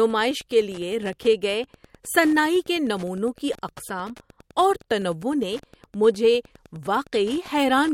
نمائش کے لیے رکھے گئے صناعی کے نمونوں کی اقسام اور تنوع نے مجھے واقعی حیران